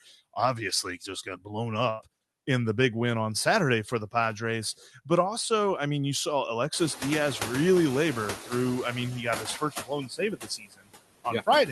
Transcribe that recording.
obviously just got blown up in the big win on Saturday for the Padres. But also, I mean, you saw Alexis Diaz really labor through. I mean, he got his first blown save of the season on yeah. Friday,